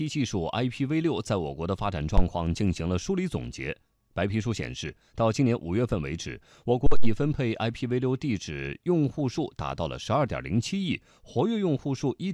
技术 IPv6 在我国的发展状况进行了梳理总结。白皮书显示，到今年五月份为止，我国已分配 IPv6 地址用户数达到了十二点零七亿，活跃用户数一